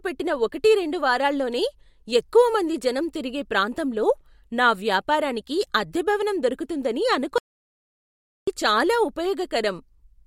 మొదలుపెట్టిన ఒకటి రెండు వారాల్లోనే ఎక్కువమంది జనం తిరిగే ప్రాంతంలో నా వ్యాపారానికి అద్దె భవనం దొరకుతుందని అనుకోలేదు. చాలా ఉపయోగకరం.